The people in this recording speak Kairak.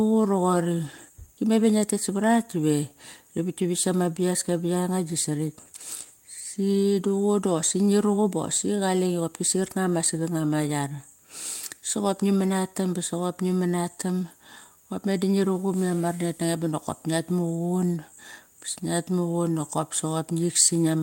duququ roqori, me ve ngia tet savarar dive ravaktavat sama biaska va yanga gi sarakt si duququ doqosi ngi ruqum bosi qalenge qopsi qarkanga ma saganga ma yar, soqop ngi manatam ba soqop ngi manatam. Qop meda ngi ruqum iama ranet nange bonokop ngiat muqun boqosi ngiat muqun nokop soqop nging san ama